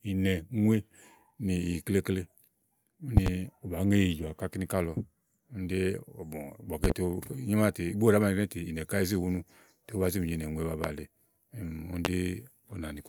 ìnɛ̀ gue nìyì klekle úni ówo bàá ŋe ìyìjɔ̀à ká kíni ká lɔ úni ɖí ígbɔ ówo ɖàá banìi ɖɛ́ɛ́ tè ìnɛ̀ ká èé zi wùúnu ówó bàá mi nyòo ìnɛ̀ŋue baba lèe úni ɖí ónàani kó